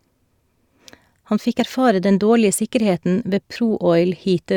Han fikk erfare den dårlige sikkerheten ved Pro Oil